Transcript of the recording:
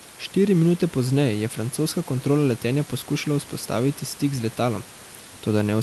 Štiri minute pozneje je francoska kontrola letenja poskušala vzpostaviti stik z letalom, toda